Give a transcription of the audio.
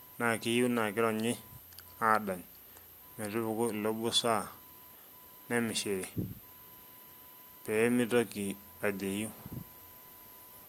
naa keyieu naa kironyi aadany, metupuku ilo busaa. nemishiri pee meitoki ajeyu,